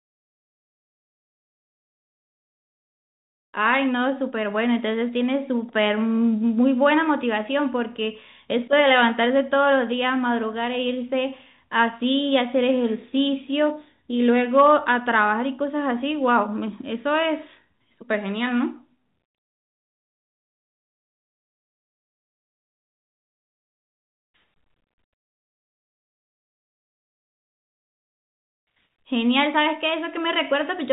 Ay, no, súper bueno. Entonces tienes súper mm, muy buena motivación porque esto de levantarse todos los días, madrugar e irse así y hacer ejercicio y luego a trabajar y cosas así, wow, eso es súper genial, ¿no? Genial, ¿sabes qué? Eso que me recuerda, pues yo